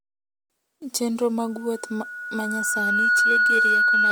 Chenro mag wuoth ma nyasani tiyo gi rieko mar dhano mondo okonygi.